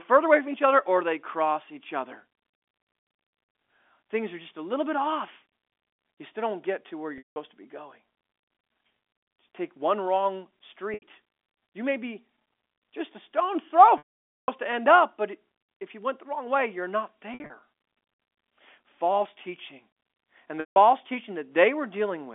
further away from each other or they cross each other. Things are just a little bit off. You still don't get to where you're supposed to be going. Just take one wrong street. You may be just a stone's throw supposed to end up, but if you went the wrong way, you're not there false teaching and false teaching that they were dealing